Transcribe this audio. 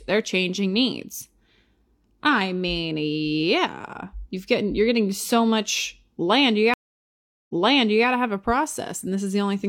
their changing needs. I mean, yeah, you've getting you're getting so much land, you got to have a process, and this is the only thing